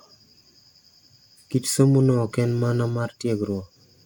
Kit somo no oken mana mar tiegruok.